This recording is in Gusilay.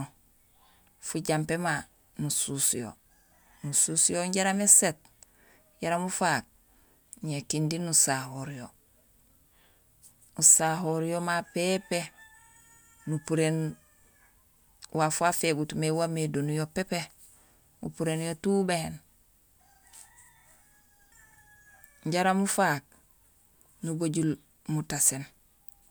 fujampé ma nusuus yo, nusuus yo jaraam éséét, jaraam ufaak, ñé kinding nusahoor yo. Nusahoor yo ma pépé, nupuréén waaf wafégutmé wando mé niyo pépé, nupuréén yo tout ubéén, jaraam ufaak, nubajul mutaséén,